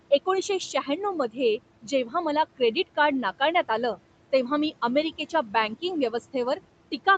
एकोणीसशे शहाण्णऊ मध्ये जेव्हा मला क्रेडिट कार्ड नाकारण्यात आलं तेव्हा मी अमेरिकेच्या बँकिंग व्यवस्थेवर टीका